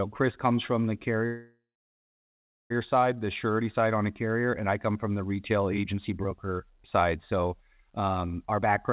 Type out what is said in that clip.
know, Chris comes from the carrier side, the surety side on a carrier, and I come from the retail agency broker side. So um, our backgrounds